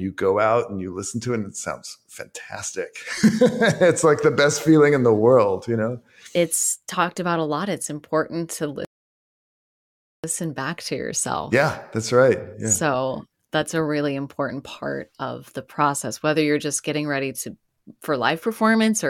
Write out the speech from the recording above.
you go out and you listen to it and it sounds fantastic it's like the best feeling in the world you know it's talked about a lot it's important to listen back to yourself yeah that's right yeah. so that's a really important part of the process whether you're just getting ready to for live performance